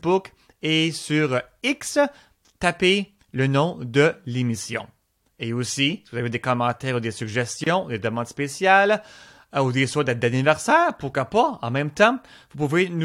Facebook et sur euh, X. Tapez le nom de l'émission. Et aussi, si vous avez des commentaires ou des suggestions, des demandes spéciales euh, ou des souhaits d'anniversaire, pourquoi pas, en même temps, vous pouvez nous